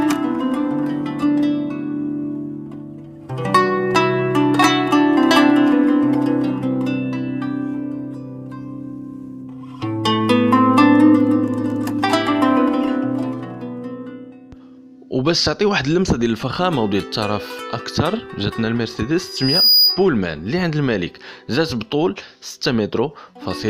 وباش تعطي واحد اللمسه ديال الفخامه وديال الطرف اكثر جاتنا المرسيدس 600 بولمان اللي عند الملك جات بطول 6 متر فاصله